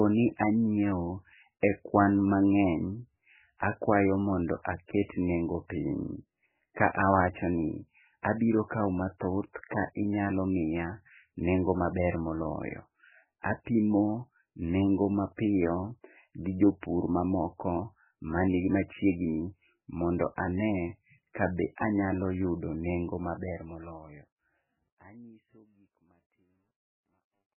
anyieo e kwan mang'eny akwayo mondo aket nengo piny ka awachoni "abiro kao mathoth ka inyalo mia nengo maber moloyo." Apimo nengo mapio gi jopur mamoko mani machiegnii mondo ane kabe anyalo yudo nengo maber moloyo. Anyiso gik matin maok